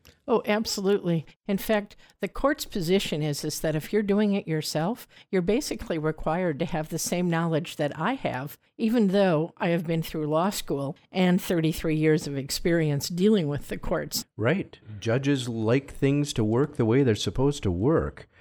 Oh, absolutely. In fact, the court's position is, is that if you're doing it yourself, you're basically required to have the same knowledge that I have, even though I have been through law school and 33 years of experience dealing with the courts. Right. Judges like things to work the way they're supposed to work.